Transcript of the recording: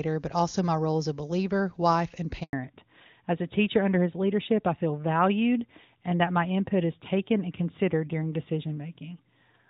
but also my role as a believer, wife, and parent. As a teacher under his leadership, I feel valued and that my input is taken and considered during decision making.